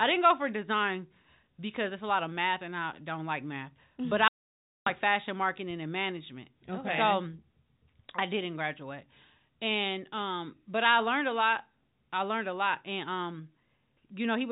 I didn't go for design because it's a lot of math and I don't like math. But I like fashion marketing and management. Okay. So I didn't graduate. And um but I learned a lot. I learned a lot and um you know, he would